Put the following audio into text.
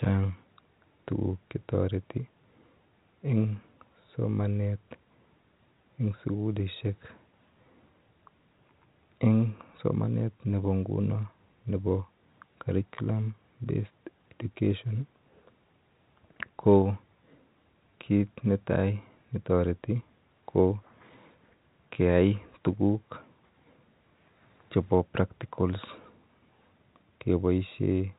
Chang tuguk chetoreti en somanet en sugulishek en somanet nebo ngunon nebo [cs[ curriculum based education kokit netai netoreti keai tuguk chebo practicals keboishen